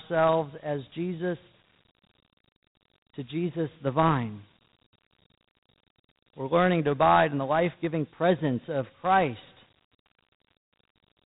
ourselves as Jesus to Jesus the vine. We're learning to abide in the life giving presence of Christ.